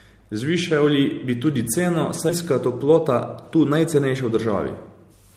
Zvišali bi tudi ceno, saj daljinska toplota tu najcenejša v državi.